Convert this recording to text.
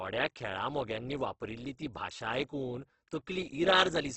थोड्या खेळा मोग्यांनी वापरिल्ली ती भाशा आयकून तकली इरार जाली